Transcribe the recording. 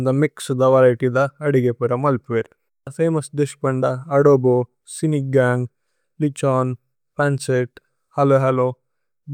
ദ mix ദ variety ദ അദിഗേ പുര മല്പുഏര്। ഫമോഉസ് ദിശ്പന്ദ അദോബോ, സ്ചേനിച് ഗന്ഗ്, ലേഛോന്, പന്ചേത്, ഹലോ ഹലോ,